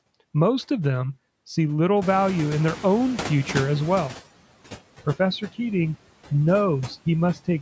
Most of them see little value in their own future as well. Professor Keating knows he must take